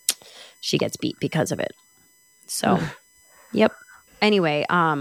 she gets beat because of it. So, yep. Anyway, um